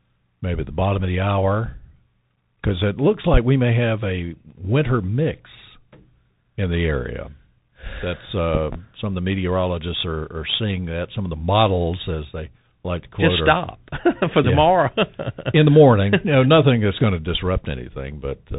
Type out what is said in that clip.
maybe at the bottom of the hour because it looks like we may have a winter mix in the area. That's uh, some of the meteorologists are, are seeing that. Some of the models, as they like to quote, just stop are, for the morrow. in the morning, you know, nothing that's going to disrupt anything, but